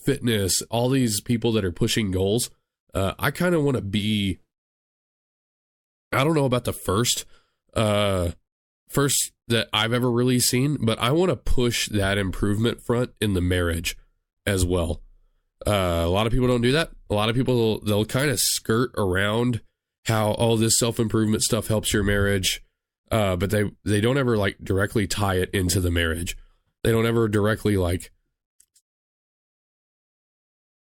fitness, all these people that are pushing goals uh, I kind of want to be. I don't know about the first, uh, first that I've ever really seen, but I want to push that improvement front in the marriage as well. Uh, a lot of people don't do that. A lot of people they'll, they'll kind of skirt around how all this self improvement stuff helps your marriage, uh, but they they don't ever like directly tie it into the marriage. They don't ever directly like set a goal inside your marriage and achieve